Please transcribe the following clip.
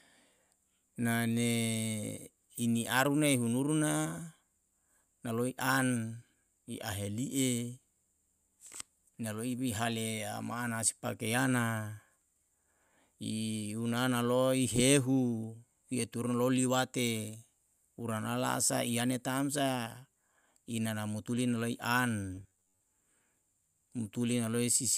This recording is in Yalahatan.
nane i ni'aru nae hunuruna naloe an i a heli'e naloi bihale amana si pakeana i una naloi hehu i eturu loli wate uranala sa iane tamsa i nana mutuli na lai an, mtuli naloi si